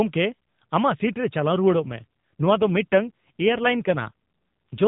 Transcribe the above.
ᱜᱚᱢᱠᱮ, ᱟᱢᱟᱜ ᱥᱤᱴ ᱨᱮ ᱪᱟᱞᱟᱣ ᱨᱩᱣᱟᱹᱲᱚᱜ ᱢᱮ, ᱱᱚᱶᱟ ᱫᱚ ᱢᱤᱫᱴᱟᱝ ᱮᱭᱟᱨᱞᱟᱭᱤᱱ ᱠᱟᱱᱟ,